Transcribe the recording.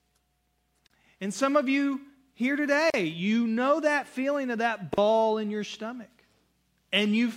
And some of you here today, you know that feeling of that ball in your stomach, and you